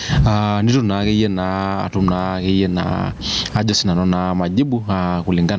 aisearch nitum naa majibu kulingana naa